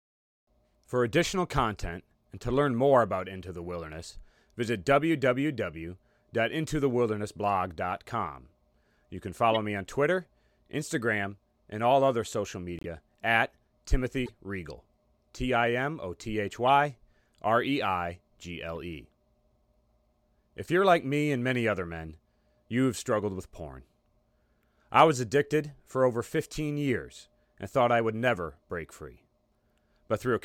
For additional content and to learn more about Into the Wilderness, visit www.intothewildernessblog.com. You can follow me on Twitter, Instagram, and all other social media at Timothy Reigle. T I M O T H Y R E I G L E. If you're like me and many other men, you have struggled with porn. I was addicted for over 15 years and thought I would never break free. But through